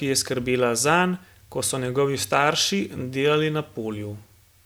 ki je skrbela zanj, ko so njegovi starši delali na polju.